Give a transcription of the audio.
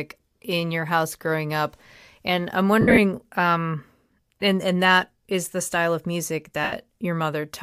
in your house growing up. And I'm wondering, um, and, and that is the style of music that your mother